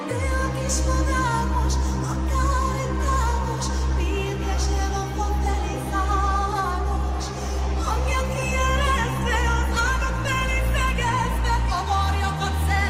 All